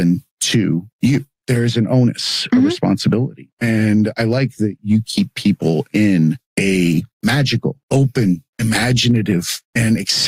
to you there is an onus a mm-hmm. responsibility and i like that you keep people in a magical open imaginative and